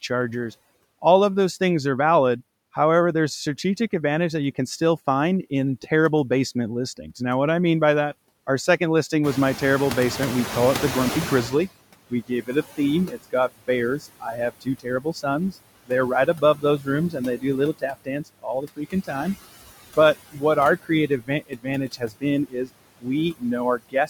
chargers. All of those things are valid. However, there's strategic advantage that you can still find in terrible basement listings. Now, what I mean by that, our second listing was my terrible basement. We call it the Grumpy Grizzly. We gave it a theme. It's got bears. I have two terrible sons. They're right above those rooms and they do little tap dance all the freaking time. But what our creative advantage has been is we know our guest